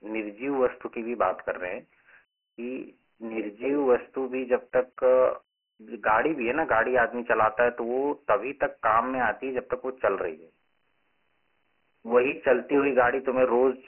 निर्जीव वस्तु की भी बात कर रहे हैं कि निर्जीव वस्तु भी जब तक अ, गाड़ी भी है ना गाड़ी आदमी चलाता है तो वो तभी तक काम में आती है जब तक वो चल रही है वही चलती हुई गाड़ी तुम्हें रोज